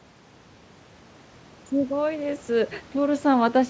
すごいです。トールさん、私実